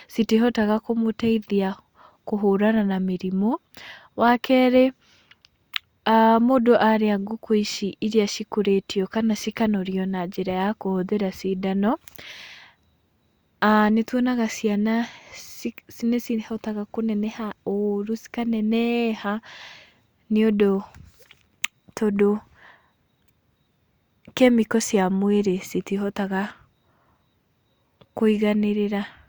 citihotaga kũmũteithia kũhũrana na mĩrimũ. Wakerĩ mũndũ arĩa ngũkũ ici iria cikũrĩtio kana cikanorio na njĩra ya kũhũthĩra cindano, nĩtuonaga ciana nĩcihotaga kũneneha ũru cikaneneha, nĩũndũ tondũ kemiko cia mwĩrĩ citihotaga kũiganĩrĩra.